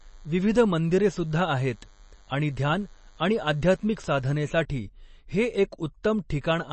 विविध मंदिरेसुद्धा आहेत आणि ध्यान आणि आध्यात्मिक साधनेसाठी हे एक उत्तम ठिकाण